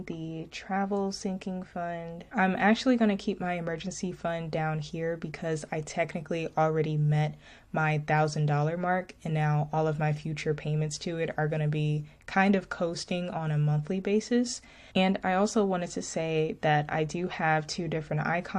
the travel sinking fund. I'm actually going to keep my emergency fund down here because I technically already met my $1,000 mark, and now all of my future payments to it are going to be kind of coasting on a monthly basis. And I also wanted to say that I do have two different icons